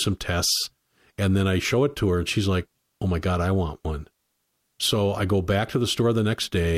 some tests and then I show it to her and she's like, oh my God, I want one. So I go back to the store the next day